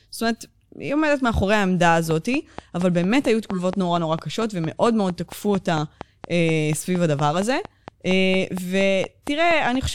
זאת אומרת, היא עומדת מאחורי העמדה הזאת, אבל באמת היו תגובות נורא נורא קשות, ומאוד מאוד תקפו אותה אה, סביב הדבר הזה. אה, ותראה, אני